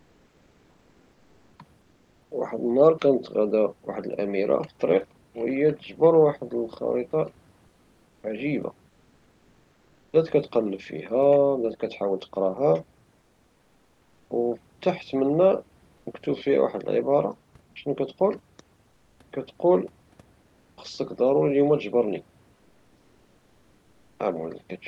واحد النهار كانت واحد الأميرة غادا وهي تجبر خريطة عجيبة بدات كتقلب فيها وكتحاول تقراها وتحت منها مكتوب واحد العبارة كتقول: 'خصك ضروري اليوم تجبرني' ، بقات كتشوف